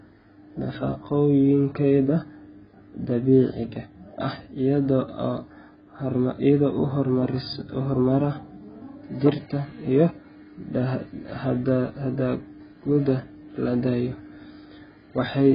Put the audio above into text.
nafaqooyinkeeda dabiiciga ah iyada oo haramaha dhirta iyo hadhaagooda la daayo. Waxay